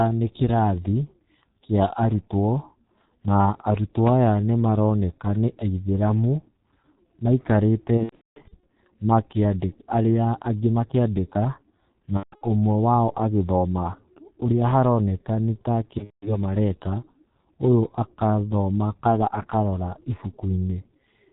nĩ kĩrathi, kĩa arutwo ,na arutwo aya nĩ maronekana nĩ aithĩramu, maikarĩte thĩ makĩandĩka arĩa angĩ makĩandĩka, na ũmwe wao agĩthoma, ũrĩa haroneka nĩ ta kĩgerio mareka, ũyũ agathoma akarora ibuku-inĩ